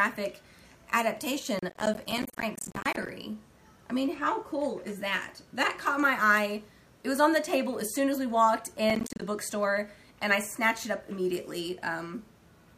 graphic adaptation of Anne Frank's diary. I mean, how cool is that? That caught my eye. It was on the table as soon as we walked into the bookstore, and I snatched it up immediately. Um,